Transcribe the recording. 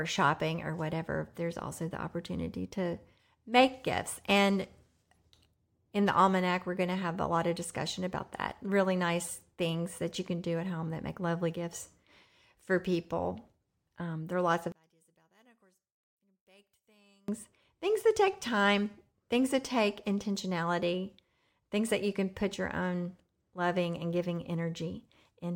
shopping or whatever, there's also the opportunity to make gifts. And in the almanac, we're going to have a lot of discussion about that. Really nice things that you can do at home that make lovely gifts for people. Um, there are lots of ideas about that. And of course, you know, baked things, things that take time, things that take intentionality, things that you can put your own loving and giving energy